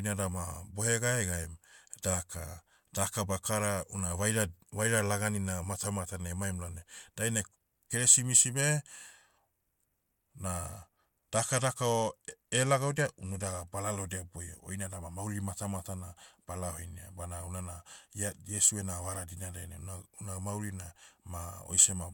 nada ma, bohegaegaem, daka- daka bakara, una vaira- vaira laganina matamatanai emaim lalnai. Dainai, keresimisi beh, na, daka daka o, e- ela gaudia, unu da balalodia boio. Oina dama mauri matamatana, balao henia bana unana, ia- iesu ena vara dinan dainai na- una mauri na, ma, oise ma,